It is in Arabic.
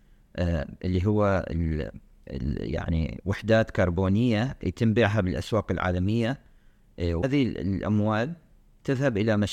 اللي هو ال يعني وحدات كربونيه يتم بيعها بالاسواق العالميه وهذه الاموال تذهب الى